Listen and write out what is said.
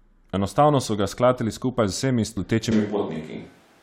Enostavno so ga sklatili skupaj z vsemi sto slutečimi potniki.